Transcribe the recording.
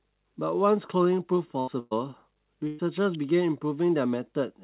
but once cloning proved possible researchers began improving their method